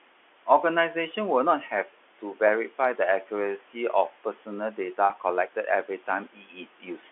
organisation will not have to verify the accuracy of personal data collected every time it is used